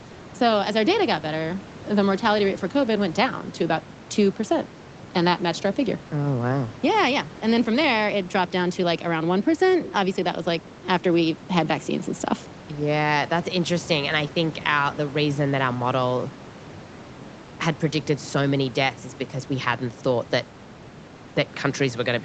So as our data got better, the mortality rate for COVID went down to about 2% and that matched our figure. Oh wow. Yeah, yeah. And then from there it dropped down to like around 1%. Obviously that was like after we had vaccines and stuff. Yeah, that's interesting and I think our the reason that our model had predicted so many deaths is because we hadn't thought that that countries were going to be